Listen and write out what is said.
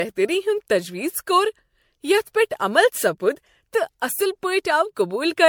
بہتری ہُند تجویز کوٚر یتھ پیٹھ عمل سپُد تہٕ اصل پٲٹھۍ آو قبول